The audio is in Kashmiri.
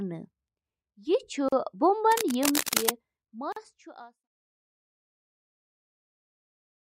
کرنہٕ۔ ڈش واشرٕچ بنیٲدی کٲم چھِ برتن، برتن،